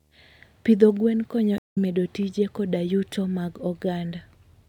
Pidho gwen konyo medo tije koda yuto mag oganda.